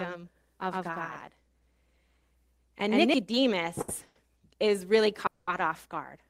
of God. And Nicodemus is really caught off guard,